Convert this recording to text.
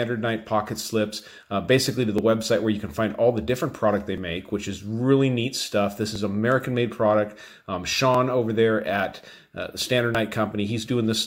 Knight pocket slips, uh, basically to the website where you can find all the different product they make, which is really neat stuff. This is American-made product. Um, Sean over there at uh, Standard Knight Company, he's doing this